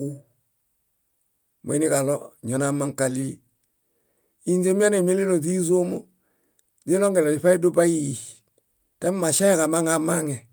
moiniġaɭo ñonamãkaɭii ínźemianemeɭelo źízoomo źiɭongeɭoźiṗanidubaihi tamimaŝaẽkamaŋamaŋe.